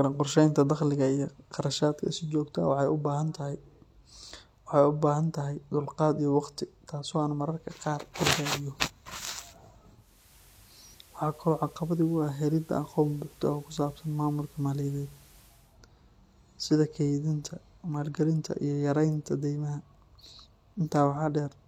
kale, qorsheynta dakhliga iyo kharashaadka si joogto ah waxay u baahan tahay dulqaad iyo waqti, taas oo aan mararka qaar ka gaabiyo. Waxaa kale oo caqabad iigu ah helidda aqoon buuxda oo ku saabsan maamulka maaliyadeed, sida kaydinta, maalgelinta iyo yareynta deymaha. Intaa waxaa dheer,